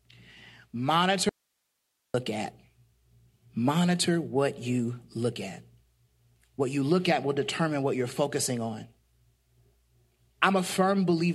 Monitor look at. Monitor what you look at. What you look at will determine what you're focusing on. I'm a firm believer